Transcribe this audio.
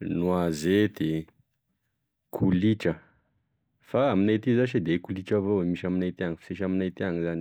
noisette, kolitra fa aminay ty zany she da e kolitra avao e misy aminay ty any fa tsy misy aminay ty any zany